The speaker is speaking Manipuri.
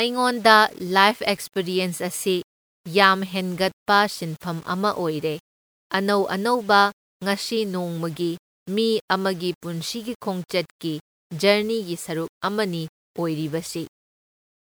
ꯑꯩꯉꯣꯟꯗ ꯂꯥꯏꯐ ꯑꯦꯛꯁꯄꯤꯔꯤꯌꯟꯁ ꯑꯁꯤ ꯌꯥꯝ ꯍꯦꯡꯒꯠꯄ ꯁꯤꯟꯐꯝ ꯑꯃ ꯑꯣꯏꯔꯦ, ꯑꯅꯧ ꯑꯅꯧꯕ ꯉꯁꯤ ꯅꯣꯡꯃꯒꯤ ꯃꯤ ꯑꯃꯒꯤ ꯄꯨꯟꯁꯤꯒꯤ ꯈꯣꯡꯆꯠꯀꯤ ꯖꯔꯅꯤꯒꯤ ꯁꯔꯨꯛ ꯑꯃꯅꯤ ꯑꯣꯏꯔꯤꯕꯁꯤ꯫